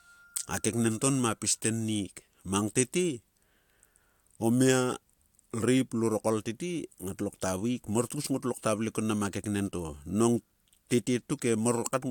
A keknen to nma pis tennik. Mang tete, o mia, lreip, lurokol tete, ngatlo kta vaeik, mor tgus ngotlo kta vle kun mnam a keknen to. Nong tete tuk e, mor kat